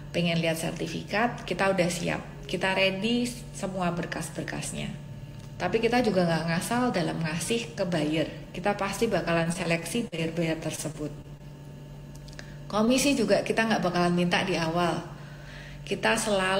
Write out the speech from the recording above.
pengen lihat sertifikat, kita udah siap. Kita ready semua berkas-berkasnya. Tapi kita juga nggak ngasal dalam ngasih ke buyer. Kita pasti bakalan seleksi buyer-buyer tersebut Komisi juga kita nggak bakalan minta di awal. Kita selalu